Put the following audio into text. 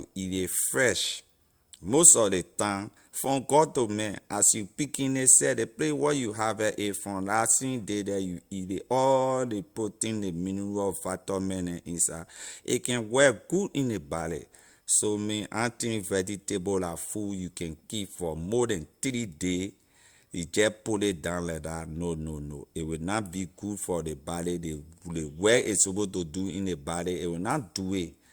eat ley fresh most sor ley time from god to man as you picking it seh ley place where you harvest a from la same day the you eat ley all ley protein ley mineral vitamin neh inside a can work good in ley body so me I think vegetable la food you can keep for more than three day you jeh put ley down leh dah no no no a will na be good for ley body ley ley work a suppose to do in ley body a wey na do it.